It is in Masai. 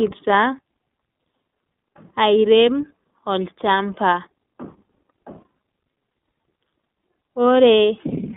airem olchamba. Ore